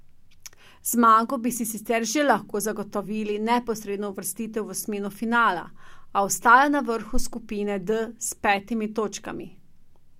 Z zmago bi si sicer že lahko zagotovili neposredno uvrstitev v osmino finala, a ostajajo na vrhu skupine D s petimi točkami.